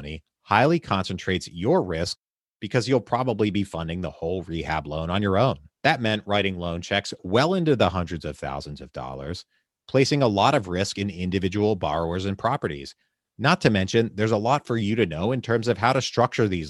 money highly concentrates your risk because you'll probably be funding the whole rehab loan on your own. That meant writing loan checks well into the hundreds of thousands of dollars, placing a lot of risk in individual borrowers and properties. Not to mention, there's a lot for you to know in terms of how to structure these